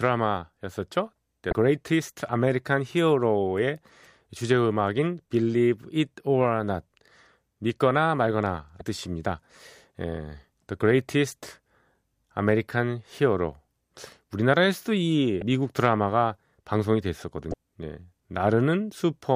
드라마였었죠. The Greatest American Hero의 주제 음악인 Believe It or Not 믿거나 말거나라는 뜻입니다. 예, The Greatest American Hero 우리나라에서도 이 미국 드라마가 방송이 됐었거든요. 네, 나르는 슈퍼맨